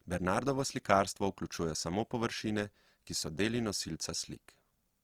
Bernardovo slikarstvo vključuje samo površine, ki so deli nosilca slik.